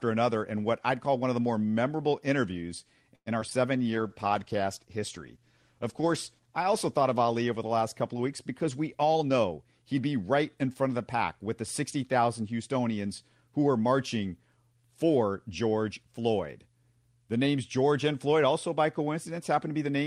another and what I'd call one of the more memorable interviews in our seven year podcast history. Of course, I also thought of Ali over the last couple of weeks because we all know he'd be right in front of the pack with the 60,000 Houstonians who were marching for George Floyd. The names George and Floyd, also by coincidence, happen to be the names